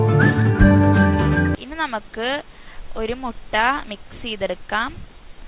ഇനി നമുക്ക് ഒരു മുട്ട മിക്സ് ചെയ്തെടുക്കാം